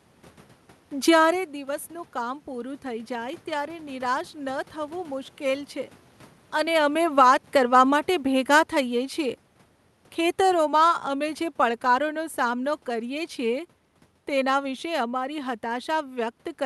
જ્યારે દિવસનું કામ પૂરું થઈ જાય ત્યારે નિરાશ ન થવું મુશ્કેલ છે, અને અમે વાત કરવા માટે ભેગા થઈએ છીએ, ખેતરોમાં અમે જે પડકારોનો સામનો કરીએ છીએ તેના વિશે અમારી હતાશા વ્યક્ત